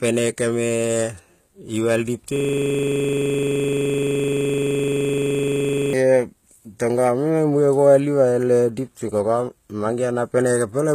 penekeme ima el diptin mute tong ngong meng